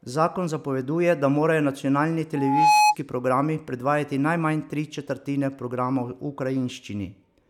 Zakon zapoveduje, da morajo nacionalni televizijski programi predvajati najmanj tri četrtine programa v ukrajinščini.